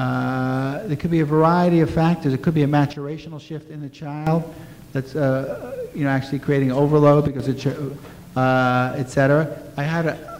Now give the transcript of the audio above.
Uh, there could be a variety of factors. It could be a maturational shift in the child that's uh, you know actually creating overload because it's Etc. Uh, et cetera. I had a,